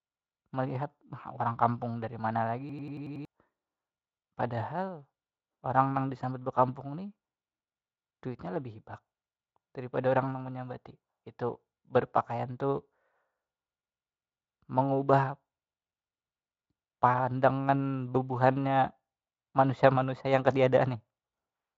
malihat muha orang kampung dari mana lagi padahal orang nang disambat bakampung nih duitnya labih hibak daripada orang nang menyambati itu, berpakaian tu mengubah pandangan bubuhannya manusia manusia yang ketiadaan nih